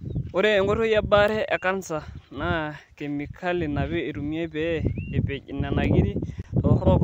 Ore enkoitoi e baare e kansa naa kemikali naapi eitumiyai pee epej nena kiri torok